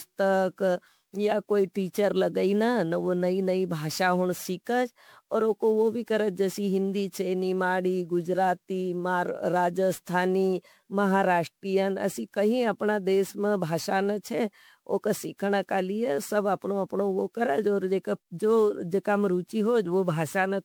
पुस्तक या कोई टीचर लगाई। ना ना वो नई नई भाषा होन शीकज और वो को वो भी करते हैं। जैसे हिंदी है, निमाडी, गुजराती, राजस्थानी, महराश्टियन असी कहीं अपना देश में भाषान है। वो को सीखना कालिये सब अपनो वो करते हैं जो जेकाम रूची होज, वो भाषान